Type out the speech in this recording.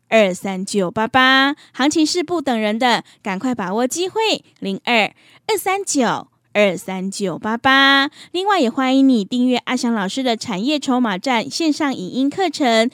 二三九八八。行情是不等人的，赶快把握机会，零二二三九。二三九八八，另外也欢迎你订阅阿翔老师的产业筹码站线上影音课程。